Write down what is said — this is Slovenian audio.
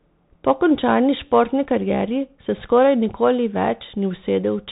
Po končani športni karieri se skoraj nikoli več ni usedel v